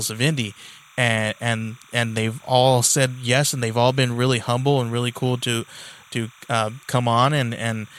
of Indie, and and and they've all said yes, and they've all been really humble and really cool to to uh, come on, and and